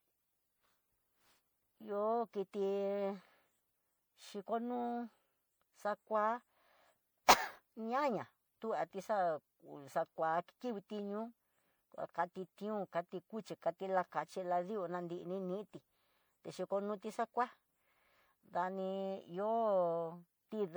Ihó kiti xhikonú xakua ñaña kuati xa xakua kivitinó vakati tión kati cuchí kati la kaxhi la di'ó, nanri ni tí teyokoxhi xakuá, dani ihó nrida